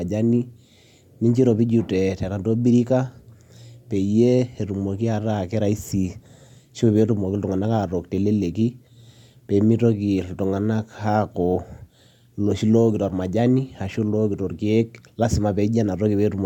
majani nincho iropiju tenaduo birika peyie etumoki ataa kerahisi ashu pee etumoki iltung'anak atook teleleki pee mitoki iltung'anak aaku iloshi lookito ormajani ashu lookito irkeek lasima piiji ena toki pee etumoki